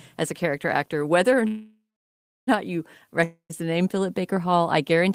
as a character actor. Whether or not you recognize the name Philip Baker Hall, I guarantee